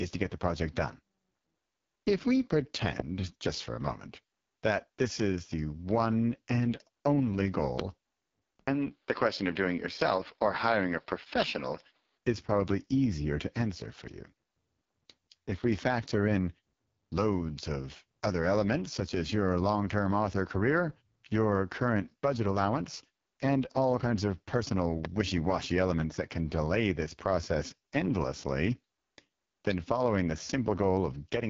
is to get the project done. If we pretend, just for a moment, that this is the one and only goal, then the question of doing it yourself or hiring a professional is probably easier to answer for you. If we factor in loads of other elements, such as your long term author career, your current budget allowance, and all kinds of personal wishy washy elements that can delay this process endlessly, then following the simple goal of getting